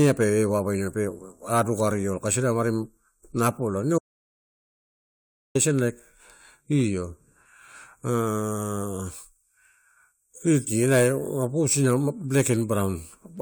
pe wawaina pe adokario kasi ela arim na pola nou esenlek ia a pusi a black and brown,